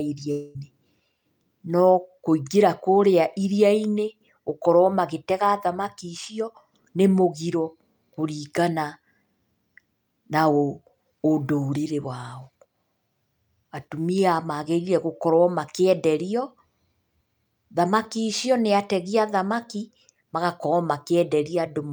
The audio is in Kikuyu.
iria-inĩ, no kũingĩra kũrĩa iria-inĩ, gũkorwo magĩtega thamaki icio nĩ mũgiro kũringana na na ũndũrĩre wao. Atumia magĩrĩire gũkorwo makĩenderio thamaki icio nĩ ategi a thamaki, magakorwo makĩenderia andũ